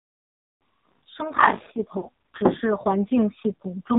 生态系统只是环境系统中